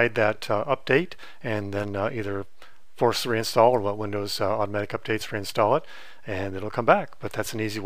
that uh, update, and then uh, either force the reinstall or let Windows uh, automatic updates reinstall it, and it'll come back. But that's an easy